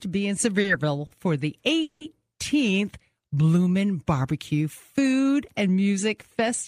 to be in Sevierville for the 18th Bloomin' Barbecue Food and Music